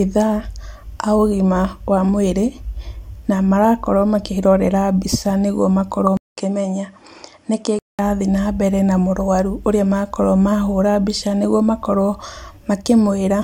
a ũgima wa mwĩrĩ, na marakorwo makĩĩrorera mbica nĩguo makorwo makĩmenya nĩkĩĩ gĩrathii na mbere a mũrũaru ũria makorwo mahũra mbica nĩguo makorwo makĩmũĩra.